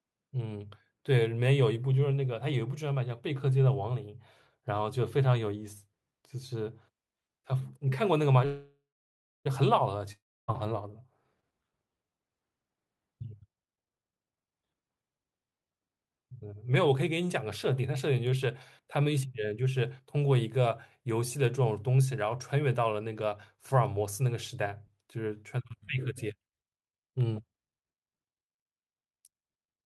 嗯，对，里面有一部就是那个，它有一部剧场版叫《贝克街的亡灵》，然后就非常有意思，就是它，你看过那个吗？就很老了，其很老的。没有，我可以给你讲个设定。它设定就是他们一行人就是通过一个游戏的这种东西，然后穿越到了那个福尔摩斯那个时代，就是穿越到黑客界。嗯，